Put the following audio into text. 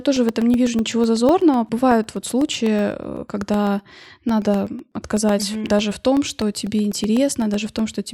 тоже в этом не вижу ничего зазорного. Бывают вот случаи, э, когда надо отказать mm-hmm. даже в том, что тебе интересно, даже в том, что